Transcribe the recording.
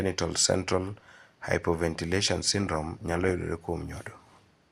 congenital central hypoventilation syndrome nyalo yudore kuom nyodo?